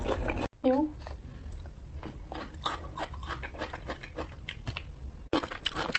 eu